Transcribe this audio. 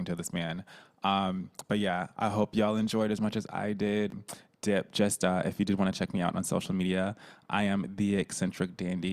to this man. Um, but yeah, I hope y'all enjoyed as much as I did dip, just uh, if you did want to check me out on social media, I am the eccentric dandy